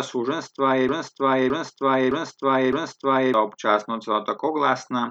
suženjstva je občasno celo tako glasna,